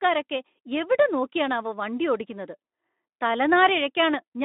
ഓട്ടോക്കാരോക്കെ എവിടെ നോക്കിയാണാവോ വണ്ടി ഓടിക്കുന്നത്; തലനാരിഴക്കാണ്